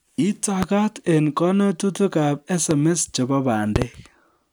Itakaat eng kanetutikak SMS chebo bandek